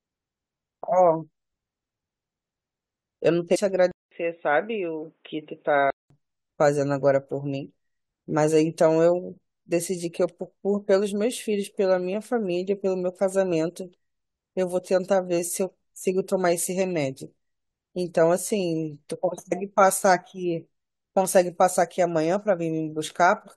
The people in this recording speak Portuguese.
ó, eu não tenho te agradecer, sabe? O que tu tá fazendo agora por mim. Mas aí então eu decidi que eu, por, por- pelos meus filhos, pela minha família, pelo meu casamento, eu vou tentar ver se eu consigo tomar esse remédio. Então, assim, tu consegue passar aqui, consegue passar aqui amanhã para vir me buscar, porque